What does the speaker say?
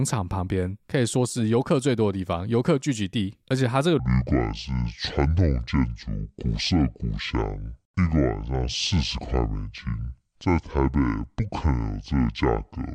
场旁边可以说是游客最多的地方，游客聚集地。而且它这个旅馆是传统建筑，古色古香。一个晚上四十块美金，在台北不可能有这个价格